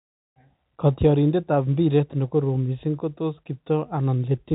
Kaytrarindet ap mpiret nekorom missing kotos Kiptoo anan Letting?